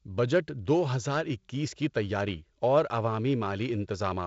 budget دو ہزار اکیس کی تیاری اور عوامی مالی انتظامات